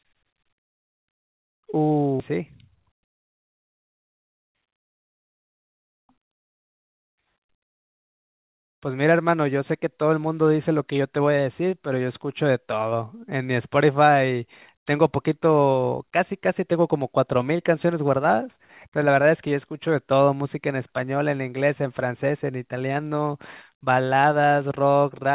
Uh, sí. Pues mira, hermano, yo sé que todo el mundo dice lo que yo te voy a decir, pero yo escucho de todo. En mi Spotify tengo poquito, casi, casi tengo como 4.000 canciones guardadas. Entonces, la verdad es que yo escucho de todo, música en español, en inglés, en francés, en italiano, baladas, rock,